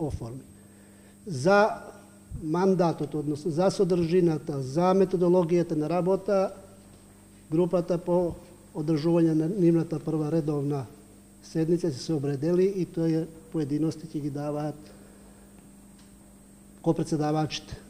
оформи. За мандатот, односно за содржината, за методологијата на работа, групата по одржување на нивната прва редовна седница се се обредели и тоа поединости ќе ги даваат копредседавачите.